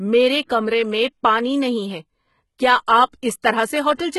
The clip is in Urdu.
میرے کمرے میں پانی نہیں ہے! کیا آپ اس طرح سے ہوٹل